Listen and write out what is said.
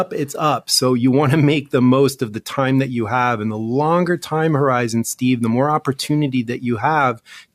it's up so you want to make the most of the time that you have and the longer time horizon steve the more opportunity that you have